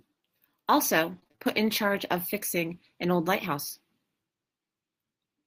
Also put in charge of fixing an old lighthouse.